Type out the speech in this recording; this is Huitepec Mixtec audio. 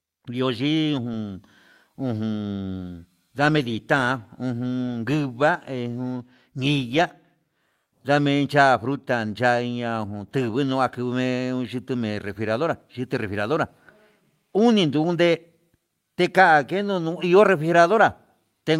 noyii jun ojon ndame ditá ujun nguivai ujun niya'a, damen ya'a fruta yá denginña tenguino natuné, nuu chutu efrijeradora uni ndunde teka kenunu ihó refrijeradora tengun